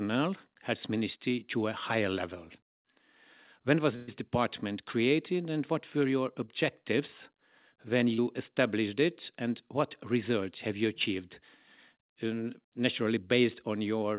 health ministry to a higher level. When was this department created and what were your objectives when you established it and what result have you achieved? Um, naturally, based on your